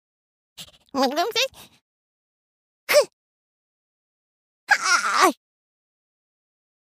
ふっはーい